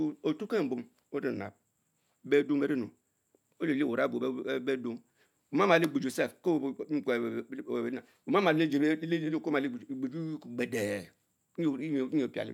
enh otweh kembom onabnak, bedung berienu, olielie wurang aweh bedung, oma man legbujin self, oma maa lee Egoriju eyum Kpedee, enyi opiale